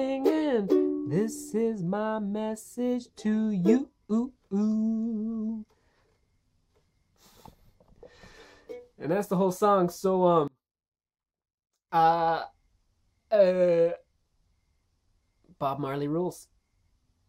singing, This is my message to you. Ooh, ooh. and that's the whole song. So um, uh, uh Bob Marley rules.